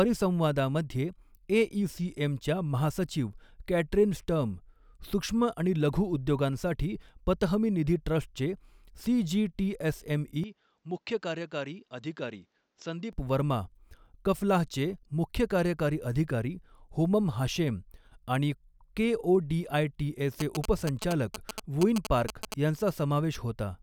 परिसंवादामध्ये AECM च्या महासचिव Katrin Sturm, सूक्ष्म आणि लघु उद्योगांसाठी पतहमी निधी ट्रस्टचे सीजीटीएसएमई मुख्य कार्यकारी अधिकारी संदीप वर्मा, कफलाहचे मुख्य कार्यकारी अधिकारी होमम हाशेम, आणि केओडीआयटीए चे उपसंचालक वूइन पार्क यांचा समावेश होता.